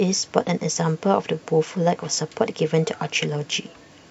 is but an example of the woeful lack of support given to archaeology